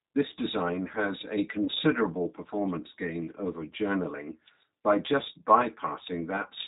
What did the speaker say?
This design has a considerable performance gain over journaling, by just bypassing that